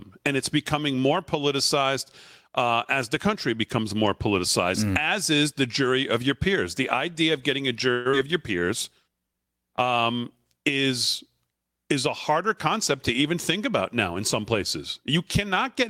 and it's becoming more politicized. Uh, as the country becomes more politicized, mm. as is the jury of your peers. The idea of getting a jury of your peers um, is is a harder concept to even think about now in some places. You cannot get